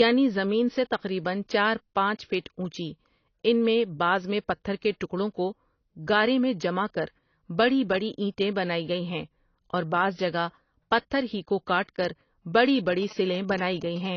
یعنی زمین سے تقریباً چار پانچ فٹ اونچی ان میں بعض میں پتھر کے ٹکڑوں کو گارے میں جما کر بڑی بڑی اینٹیں بنائی گئیں ہیں اور بعض جگہ پتھر ہی کو کاٹ کر بڑی بڑی سلیں بنائی گئی ہیں